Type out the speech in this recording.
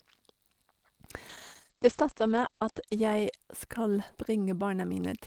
Det starter med at jeg skal bringe barna mine